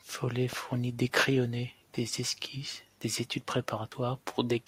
Follet fournit des crayonnés, des esquisses, des études préparatoires pour des